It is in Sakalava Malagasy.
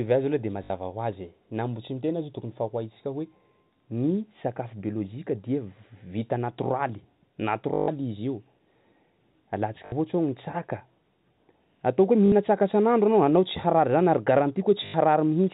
azy aloha de mazava hoazy e, na mbo tsy miteny aza tokony fa ho haintsika hoe ny sakafo biôlôjika dia v- vita natoraly, natoraly izy io. Alantsika ohatsy hoe gny traka, ataoko hoe mihina traka isan'andro anao, anao tsy harary zany ary garantiko hoe tsy harary mihitsy